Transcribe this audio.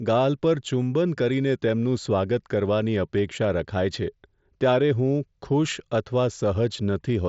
ગાલ પર ચુંબન કરીને તેમનું સ્વાગત કરવાની અપેક્ષા રખાય છે ત્યારે હું ખુશ અથવા સહજ નથી